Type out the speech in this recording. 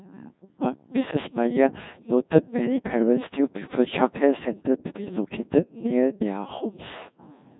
but Missus Maya noted many parents still prefer childcare centres to be located near their homes